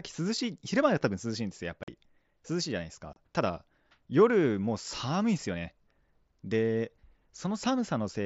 っき涼しい昼間は多分涼しいんですよやっぱり涼しいじゃないですかただ夜もう寒いんですよねでその寒さのせ